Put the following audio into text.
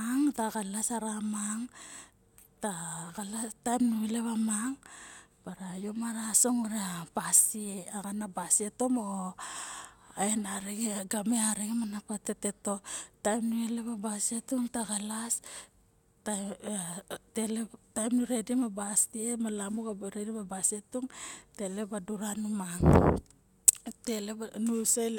meng ta sup bara vo ma ra sangot a basie to moxo game arixen ona patete to taem nu elep basie tung ta xalas ta elep dura